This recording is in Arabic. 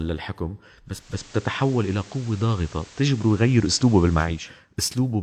للحكم بس بتتحول إلى قوة ضاغطة بتجبره يغير أسلوبه بالمعيشة اسلوبه